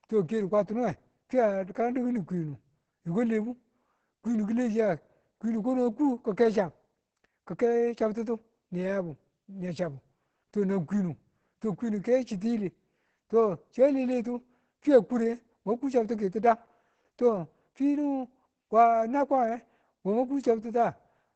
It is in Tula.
ng ti kwatunuwe niko a lebu kumbu ki lechiya? kwimbu kono ku ki̱kai cham ki̱kai chitutu na yabu na chabu to nan kwimbu to kwindu ke chi tiyili to chi a leletu fiya kure mwaku chabtukitu dang to finu bwana kwamewe mweku chantita